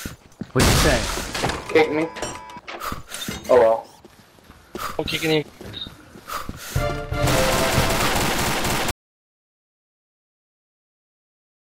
What'd you say? Kick me. Oh well. I'm kicking you.